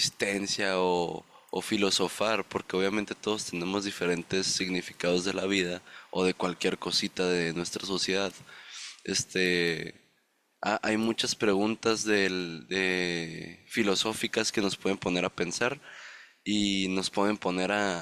existencia o, o filosofar, porque obviamente todos tenemos diferentes significados de la vida o de cualquier cosita de nuestra sociedad. Este, ha- hay muchas preguntas del- de filosóficas que nos pueden poner a pensar y nos pueden poner a,